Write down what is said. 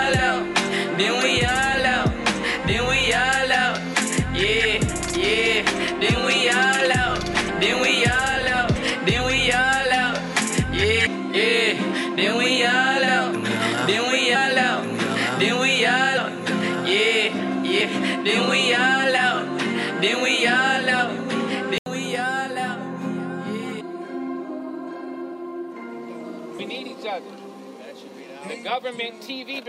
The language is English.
We need each other. The government TV